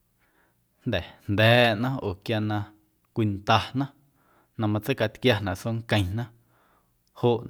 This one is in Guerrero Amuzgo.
jnda̱ jnda̱a̱ꞌna oo quia na cwindana na matseicatquianaꞌ soonqueⁿna joꞌ